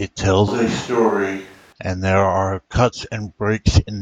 It tells a story, and there are cuts and breaks in